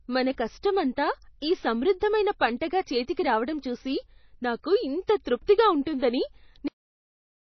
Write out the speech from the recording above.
మన కష్టమంతా ఈ సమృద్ధమైన పంటగా చేతికి రావటం చూసి నాకు ఇంత తృప్తిగా ఉంటుందని